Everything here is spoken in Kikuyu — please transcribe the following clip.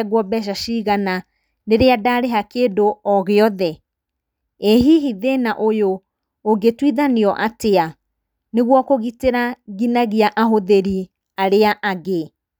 mbeca cigana rĩrĩa ndarĩha kĩndũ o gĩothe? ĩ hihi thĩna ũyũ ũngĩtuithanio atĩa nĩguo kũgitĩra nginyagia ahũthĩri arĩa angĩ?